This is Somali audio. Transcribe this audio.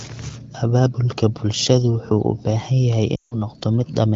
Abaabulka bulshadu wuxuu u baahan yahay noqdo mid